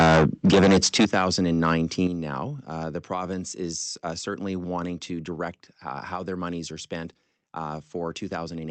given it's 2019 now, the province is certainly wanting to direct how their monies are spent for 2018.